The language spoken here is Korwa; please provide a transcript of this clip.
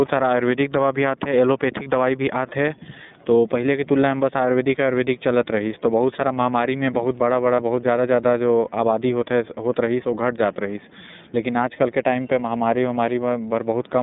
बढ़ गए हे त पहिले जैसे महामारी म बहुत आदमी मन के महामारी म आबादी घट जात रहीस आऊ आज